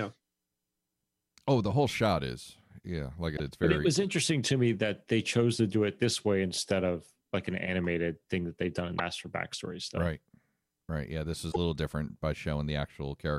Yeah. Oh, the whole shot is. Yeah, like said, it's very. But it was interesting to me that they chose to do it this way instead of like an animated thing that they've done in past for backstory stuff. Right. Right. Yeah, this is little different by showing the actual